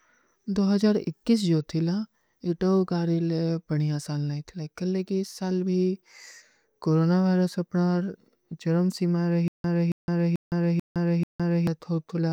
ଜୋ ଥୀଲା, ଯେ ତୋ ଗାରୀଲେ ବନିଯା ସାଲ ନହୀଂ ଥିଲା। କଲେ କି ସାଲ ଭୀ କୋରୋନା ଵାଇରୋସ ଅପନାର ଜରମ ସୀମା ରହୀ ଡେଥ ହୋ ଥୁଲେ।